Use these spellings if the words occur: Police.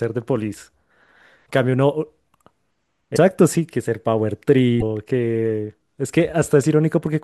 ser de Police. En cambio, no. Exacto, sí, que ser Power Trio, que. Es que hasta es irónico porque